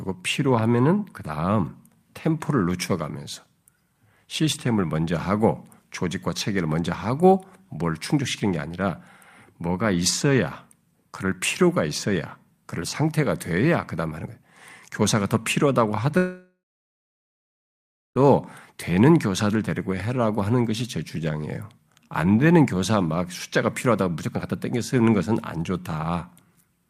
그리고 필요하면은 그 다음 템포를 늦춰가면서 시스템을 먼저 하고 조직과 체계를 먼저 하고 뭘 충족시키는 게 아니라 뭐가 있어야 그럴 필요가 있어야 그럴 상태가 돼야 그다음 하는 거예요. 교사가 더 필요하다고 하더라도 숫자라도 되는 교사를 데리고 해라고 하는 것이 제 주장이에요. 안 되는 교사 막 숫자가 필요하다고 무조건 갖다 땡겨 쓰는 것은 안 좋다.